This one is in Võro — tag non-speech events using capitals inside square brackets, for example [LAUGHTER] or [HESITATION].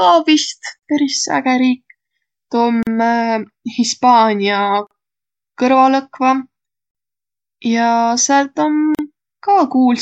ka vist peris äge riik. Tuu om [HESITATION] Hispaania kõrval õkva ja säält om ka kuulsit